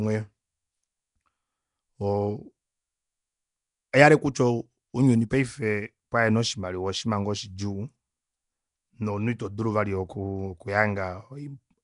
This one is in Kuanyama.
limwe oo ohaihale kutya ounyuni paife uhena oshimaliwa oshinima ngoo shidjuu nomunhu ito dulu vali okuhanga